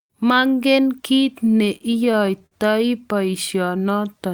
manget kiit ne iyoitoi boisiet noto